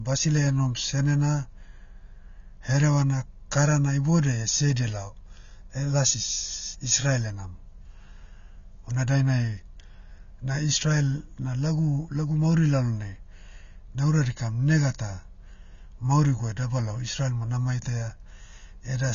basileia enohom senena, herevana karana iboudai esiaidia lao, elasi s- israel enam. Una dainai, na israel, na lagu- lagu mauri lalonai, naura dikam nega tah, mauriguai dabalao israel mo nama itaia, eda